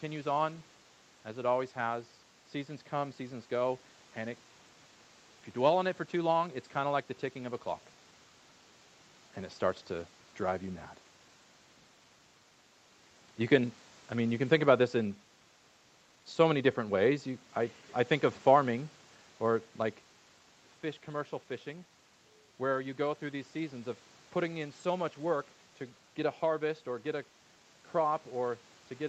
continues on as it always has, Seasons come, seasons go, and it, if you dwell on it for too long, it's kind of like the ticking of a clock, and it starts to drive you mad. You can, I mean, you can think about this in so many different ways. You, I, I think of farming or like fish commercial fishing where you go through these seasons of putting in so much work to get a harvest or get a crop or to get